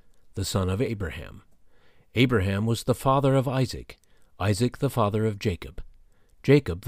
the son of Abraham. Abraham was the father of Isaac, Isaac the father of Jacob, Jacob the